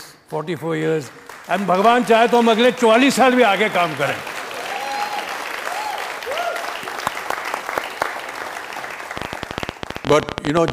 44 years. And Bhagwan chahe to hum agle 44 saal bhi aage काम करें But you know,